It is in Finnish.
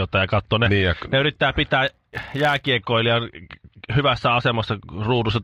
ja katsoo. Ne, niin ja... ne yrittää pitää jääkiekkoilijan hyvässä asemassa ruudussa, että